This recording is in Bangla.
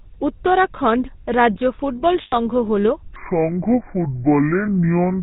উত্তরাখণ্ড রাজ্য ফুটবল সঙ্ঘ হল সঙ্ঘ ফুটবলের নিয়ন্ত্রক